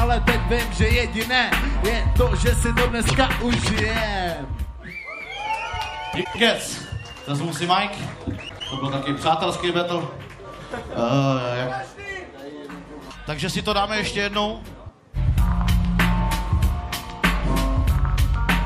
Ale teď vím, že jediné je to, že si to dneska užijem Díkec, vezmu si Mike To byl taky přátelský battle uh, jak... Takže si to dáme ještě jednou